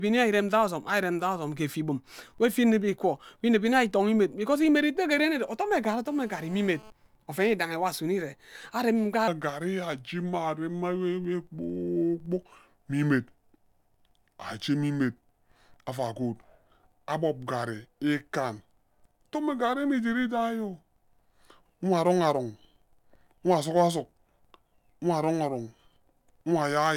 nne ari rem ja ke ozam ari irem ja ke ozo ke efiai iburu mme ke ikwo inebi nne ari itogor imed ari itogor imed because imed ite ke ren ire odom mme garri odom mme garri mme imed oven idangi nwo asuno ire arem gha garri aje mma arem enwe kpor kpok imed aje mma imed ava gwud akpopb ngarri ikan odom mme ngarri amie idiri idai yo nkwa arong arong nkwa zuk azuk nkwa arong arong nkwa ayai